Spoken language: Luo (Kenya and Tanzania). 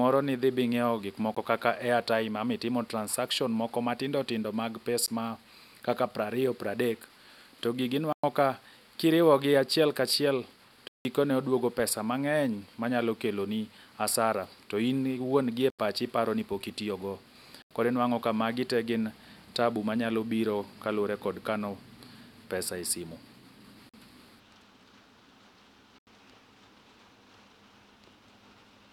moro nidhi bing'iewo gikmoko kaka airtime ama itimo transaction moko matindotindo mag pes ma kaka prariyo pradek. To gigi inwang'o ka kiriwogi achiel kachiel to gikone odwogo pesa mang'eny manyalo keloni asara. To in iwuon gi e pachi iparo ni pok itiyogo. Koro inwang'o ka magi te gin tabu manyalo mabiro kaluwore kod kano pesa e simu.